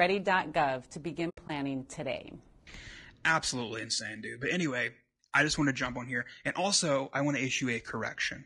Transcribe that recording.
ready.gov to begin planning today. Absolutely insane, dude. But anyway, I just want to jump on here. And also, I want to issue a correction